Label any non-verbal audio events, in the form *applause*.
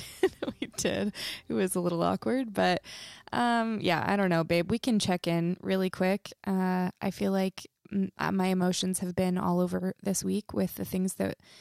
*laughs* we did. It was a little awkward, but um, yeah, I don't know, babe. We can check in really quick. Uh, I feel like m- mm, uh, my emotions have been all over this week with the things that